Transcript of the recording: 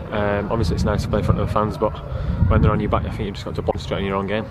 Um, obviously, it's nice to play in front of the fans, but when they're on your back, I think you just got to block concentrate on your own game.